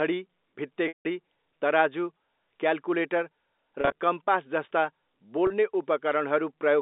घडी, भित्तेघडी, तराजु, क्याल्कुलेटर र कम्पास जस्ता बोल्ने उपकरणहरू प्रयोग